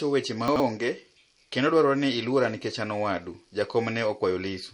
weche ma onge endo dwarore ni ilwora nikech an owadu," Jakom ne okwayo Lissu